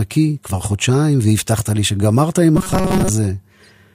נקי כבר חודשיים, והבטחת לי שגמרת עם החרא הזה.